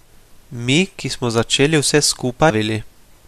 Mi, ki smo začeli vse skupaj ustavili.